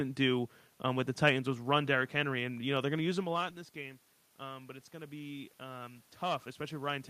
do um, with the Titans was run Derrick Henry, and you know they're going to use him a lot in this game, um, but it's going to be um, tough, especially Ryan